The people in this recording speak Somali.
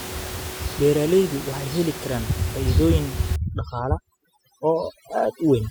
Beeraleydu waxay heli karaan faa'iidooyin dhaqaale oo aad u weyn.